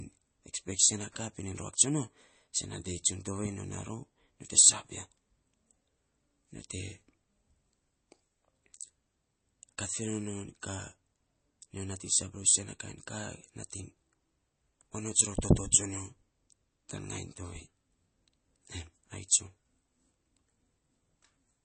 expect sena ka pinin ruak tsonyo, sen a dei tsun tovei, nyo naa rou, nyo te sab ya. Nyo te kat faarei non ka nyo nating sab rou sena kainy ka nating onots rou toto rou tsonyo tan nainy tovei em ai tsun.